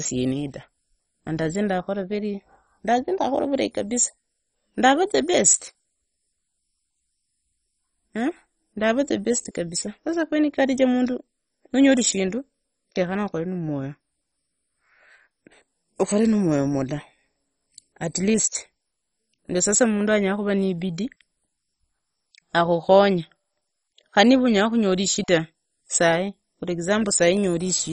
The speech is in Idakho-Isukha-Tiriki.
yeniye da. Nandazia ndakora vurai kabisa ndava the best, mmh ndava the best kabisa. Sasa kuencourage mundu, nonyori shindu genyekana ukore numwoyo okere numwoyo mula atleast ndio sasa mundu anyakuva ni bidii akokonye, kari niva unyakonyola ishida sai for example saa hii nyori ishida.